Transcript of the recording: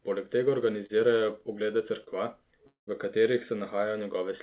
Poleg tega organizirajo oglede cerkva, v katerih se nahajajo njegove